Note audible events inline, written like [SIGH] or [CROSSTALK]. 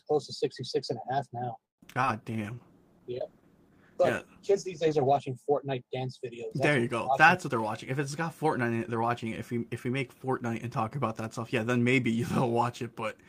close to 66 and a half now. God damn. Yep. But yeah. kids these days are watching Fortnite dance videos. That's there you go. Watching. That's what they're watching. If it's got Fortnite in it, they're watching it. If we if we make Fortnite and talk about that stuff, yeah, then maybe [LAUGHS] they'll watch it. But